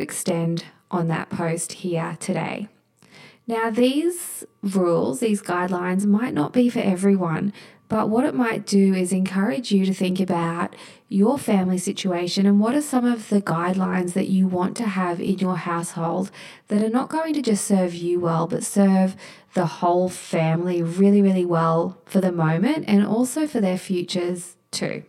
extend on that post here today. Now, these rules, these guidelines might not be for everyone, but what it might do is encourage you to think about your family situation and what are some of the guidelines that you want to have in your household that are not going to just serve you well, but serve the whole family really, really well for the moment and also for their futures too.